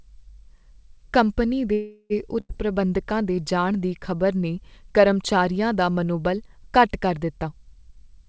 Company ਦੇ ਉੱਚ ਪ੍ਰਬੰਧਕਾਂ ਦੇ ਜਾਣ ਦੀ ਖ਼ਬਰ ਨੇ ਕਰਮਚਾਰੀਆਂ ਦਾ ਮਨੋਬਲ ਘੱਟ ਕਰ ਦਿੱਤਾ ।